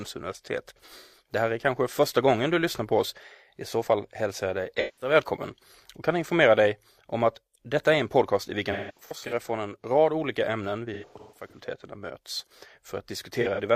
universitet. Det här är kanske första gången du lyssnar på oss. I så fall hälsar jag dig välkommen och kan informera dig om att detta är en podcast i vilken forskare från en rad olika ämnen vid HT-fakulteterna möts för att diskutera diverse